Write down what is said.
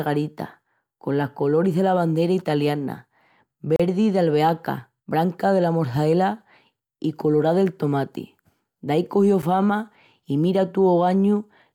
Margarita, colas coloris dela bandera italiana: verdi del'albeaca, branca dela mozzarella i colorá del tomati. Daí cogió fama i mira tú ogañu